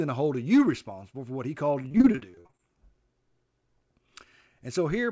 going to hold you responsible for what he called you to do. And so here